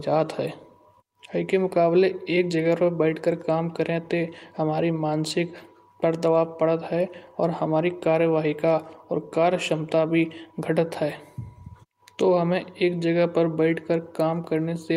जात हय। यइ की मुकाबला एक जगह पर बैठ कर काम करण ते हमार मानसिक तनाव परत हय। और हमार कार्यवाही का और कार्य क्षमता भी घटत हय। तो हमे एक जगह पर बैठकर काम करने से